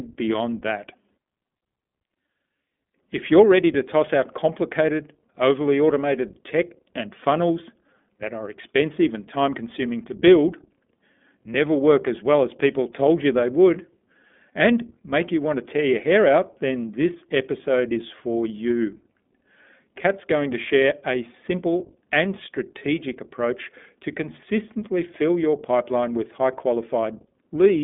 beyond that. If you're ready to toss out complicated, overly automated tech and funnels that are expensive and time consuming to build, never work as well as people told you they would, and make you want to tear your hair out, then this episode is for you. Kat's going to share a simple and strategic approach to consistently fill your pipeline with high qualified leads